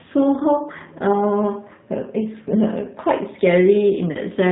so how uh err it's err quite scary in that